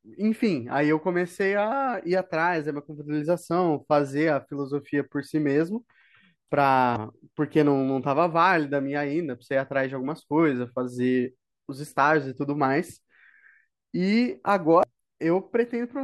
enfim, aí eu comecei a ir atrás da minha computabilização, fazer a filosofia por si mesmo, pra... porque não, não estava válida a minha ainda, precisei ir atrás de algumas coisas, fazer os estágios e tudo mais. E agora, eu pretendo